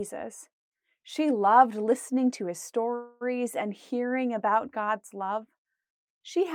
Jesus. She loved listening to his stories and hearing about God's love. She